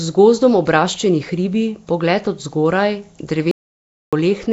Z gozdom obraščeni hribi, pogled od zgoraj, drevesa bolehne